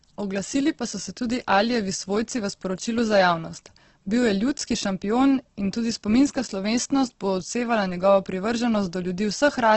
Oglasili pa so se tudi Alijevi svojci v sporočilu za javnost: 'Bil je ljudski šampion in tudi spominska slovesnost bo odsevala njegovo privrženost do ljudi vseh